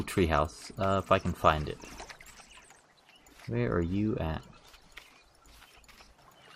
treehouse, uh, if I can find it. Where are you at?